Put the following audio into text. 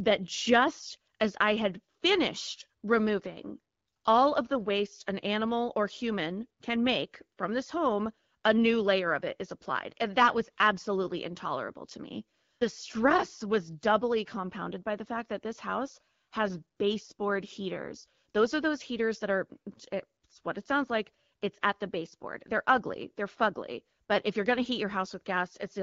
that just as I had finished removing all of the waste an animal or human can make from this home, a new layer of it is applied. And that was absolutely intolerable to me. The stress was doubly compounded by the fact that this house has baseboard heaters. Those are those heaters that are, it's what it sounds like, it's at the baseboard. They're ugly, they're fugly, but if you're going to heat your house with gas, it's the